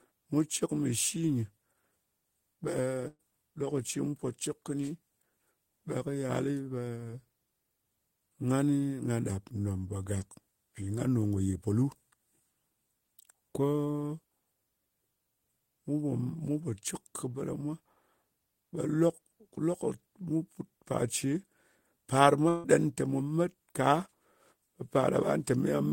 Mu cɨk mɨ shi nyi, ɓe lokaci mu pò cɨk kɨni, ɓe kɨ yalɨ, ɓe ngan nga ɗàp nòmba gak. Mpì ngan ɗo ngò yè polu. Koo, mu pò, mu po cɨk kɨ bɨ ɗa mwa, ɓe lok, lokot par ce, par mwa ɗen tè mu met ka, ɓe par ɗa, ɓa te me nga